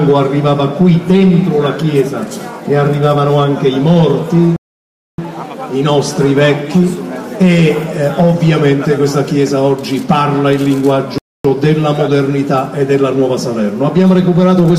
arrivava qui dentro la chiesa e arrivavano anche i morti, i nostri vecchi, e eh, ovviamente questa chiesa oggi parla il linguaggio della modernità e della nuova Salerno. Abbiamo recuperato questo